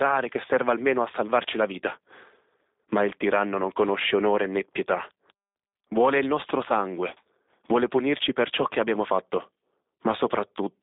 che serva almeno a salvarci la vita. Ma il tiranno non conosce onore né pietà. Vuole il nostro sangue, vuole punirci per ciò che abbiamo fatto, ma soprattutto